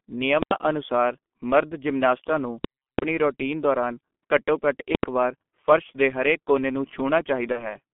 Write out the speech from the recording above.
ਨਿਯਮਾਂ ਅਨੁਸਾਰ ਮਰਦ ਜਿਮਨਾਸਟਾਂ ਨੂੰ ਆਪਣੀ ਰੁਟੀਨ ਦੌਰਾਨ ਘੱਟੋ-ਘੱਟ ਇੱਕ ਵਾਰ ਫਰਸ਼ ਦੇ ਹਰੇਕ ਕੋਨੇ ਨੂੰ ਛੂਹਣਾ ਚਾਹੀਦਾ